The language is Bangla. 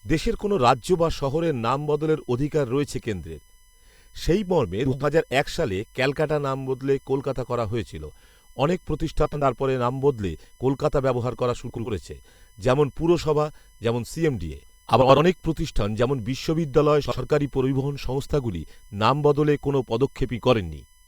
দেশের কোনও রাজ্য বা শহরের নাম বদলের অধিকার রয়েছে কেন্দ্রের৷ সেই মর্মে দুহাজার এক সালে ক্যালকাটা নাম বদলে কলকাতা করা হয়েছিল৷ অনেক প্রতিষ্ঠান তারপর নাম বদলে কলকাতা ব্যবহার করা শুরু করেছে৷ যেমন পুরসভা, যেমন সিএমডিএ৷ আবার অনেক প্রতিষ্ঠান যেমন বিশ্ববিদ্যালয়, সরকারি পরিবহণ সংস্থাগুলি নাম বদলে কোনও পদক্ষেপই করেনি৷